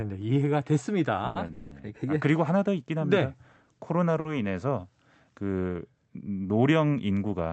네. 이해가 됐습니다. 아, 아, 그리고 하나 더 있긴 합니다. 네. 코로나로 인해서 그 노령 인구가